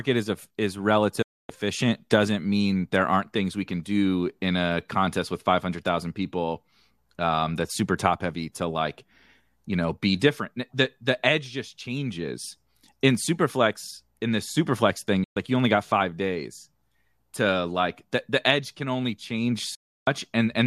is a, is relatively efficient doesn't mean there aren't things we can do in a contest with 500,000 people um, that's super top heavy to like you know be different the the edge just changes in superflex in this superflex thing like you only got 5 days to like the, the edge can only change so much and